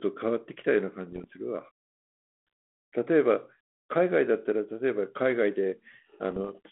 と変わってきたような感じもするわ。例えば、海外だったら、例えば海外で、あの、